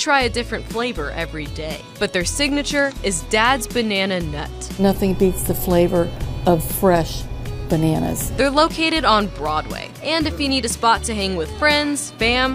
try a different flavor every day, but their signature is Dad's Banana Nut. Nothing beats the flavor of fresh bananas. They're located on Broadway, and if you need a spot to hang with friends, fam,